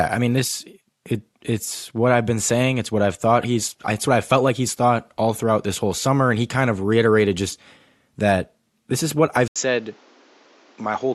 I mean this it it's what I've been saying, it's what I've thought he's it's what I felt like he's thought all throughout this whole summer and he kind of reiterated just that this is what I've said my whole